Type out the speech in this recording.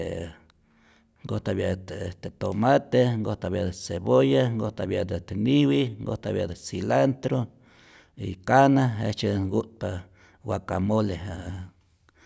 nkojtapyatät este tomate, nkojtapyatät cebolla, nkojtapyatät niwi, nkojtapyatät cilantro, y kana, jejtzyetät nku'tpa wakamole ja'a